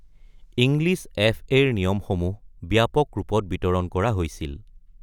English এফ.এ.-ৰ নিয়মসমূহ ব্যাপক ৰূপত বিতৰণ কৰা হৈছিল।